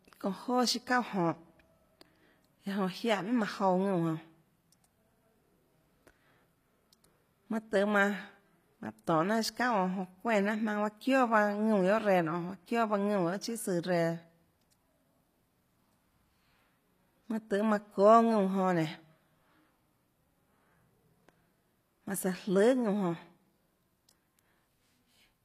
çounã joà siâ çauà jonhå guiaâ jnã jiaè minhà manã jouã ðuúnã jonã mønâ tøhê manã manã tonê jnanà siâ çauà jonãjon çuénã jnanà jmaønâ guaâ çioàpahâ ðuúnã jonã guiohà reãnonê çioàpahâ ðuúnãchíà søã reã mønâ tøhê manã çóâ ðuúnã jonã nénå manã søã jløhà ðuúnå jonã